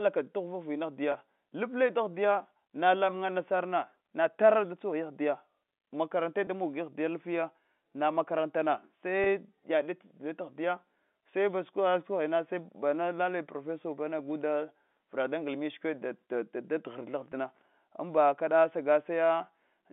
lalaka ghuvi ghuvi ahdiya lifli dahdiyana lamun nasar natar yada da tsohiya makarantan da mogi ahdiya ukya na makarantan se dzata mi lilmiya ahdiya suba-kogha sukoghina boma lalaka professor bewo guda vrata ngi mi shikwat da da da ghrdata ahdina inba kada saghya